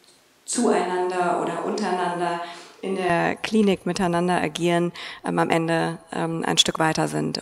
zueinander oder untereinander in der Klinik miteinander agieren, ähm, am Ende ähm, ein Stück weiter sind.